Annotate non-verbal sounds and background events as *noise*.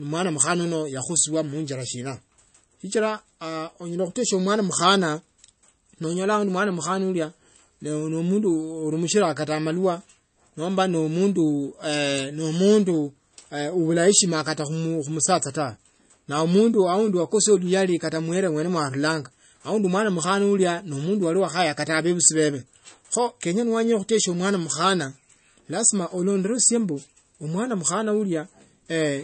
mwana mkhana uno yakusibwa anena munjira sina sichila unyala khutesia mwana mukhana noonyola aundi mwana mukhana no amundu animishila kata amalwa nombano umondu abula kata heshima khumusasha tawe. Nomundu aundi yakhosia luyali kata munia inyene ya anilanga aundi mwana mkhana ulya nomundu yakhuya kata bebisi bebe kho kenya nowenya khutesia mwana mkhana kizima alondolesia mbu omwana mukhalia ulia *hesitation*